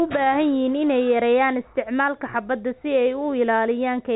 u baahan yihiin inay yareeyaan isticmaalka xaabada si ay u ilaaliyaan